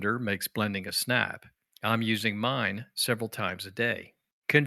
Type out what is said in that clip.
makes blending a snap. I'm using mine several times a day.